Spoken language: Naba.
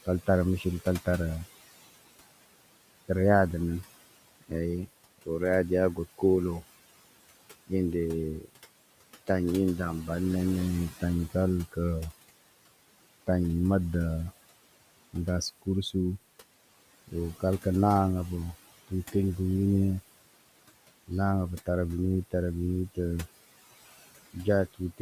Kaltara miʃil kaltaraa. Riyaadaəy, heey woo radiya got koolo. In dee taɲi iɲ dam balnaanee taɲ kalkə taɲ mada daa bas kursuu woo kalakə naaŋga boo. Tuteɲ gumiee laaŋg bə tar bineeta tar tarbiniita. ɟaa tuteɲ